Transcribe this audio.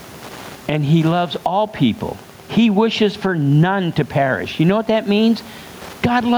and He loves all people. He wishes for none to perish. You know what that means? God